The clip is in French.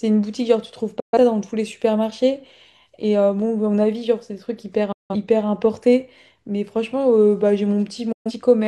une boutique, genre tu trouves pas ça dans tous les supermarchés. Et euh, bon, à mon avis, genre, c'est des trucs hyper, hyper importés. Mais franchement, euh, bah, j'ai mon petit, mon petit commerce,